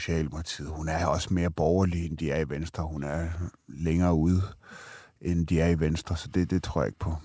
Socialdemokratiet. Hun er også mere borgerlig, end de er i Venstre. Hun er længere ude, end de er i Venstre, så det, det tror jeg ikke på.